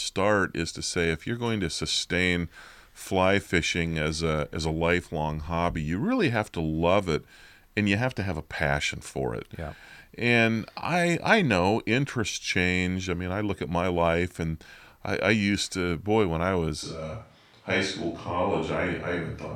start is to say if you're going to sustain fly fishing as a as a lifelong hobby, you really have to love it and you have to have a passion for it. Yeah. And I I know interests change. I mean, I look at my life and I, I used to boy when I was uh, high school, college, I I even thought,